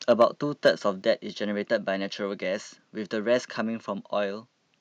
about two thirds of that is generated by natural gas with the rest coming from oil